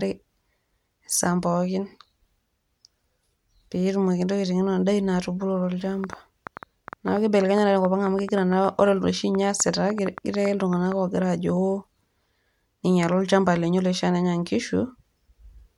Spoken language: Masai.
saa mpookin peetumoki indaa ino atupuku to olchamba, naa keibelekenyi te nkopan amu ore noshi niesita ketii ake ltungana loogira aajo oo einyala olchamba lenye loshi lonya inkishu